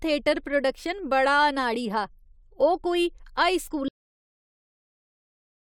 Theatre production बड़ा अनाड़ी हा। ओह् कोई हाई स्कूलै